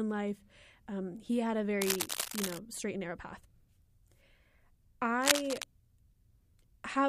in life. Um, he had a very, you know, straight and narrow path I have,